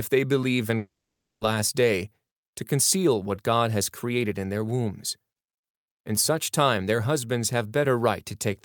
they believe in last day, to conceal what God has created in their wombs. In such time, their husbands have better right to take